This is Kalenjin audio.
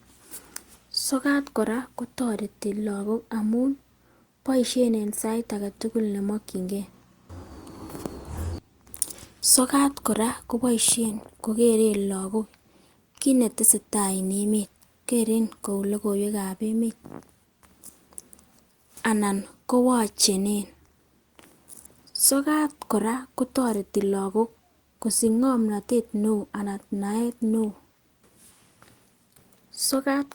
sokat koraa kotoreti lokok amun boishen en sait agetukul nemokingee. Sokat koraa koboishen kokeren lokok mkit netesetai en emet keren kou lokoiwekab emet anan kowochenen. sokat koraa kotoreti lokok kosich ngomnotet neo anan naet neo, sokat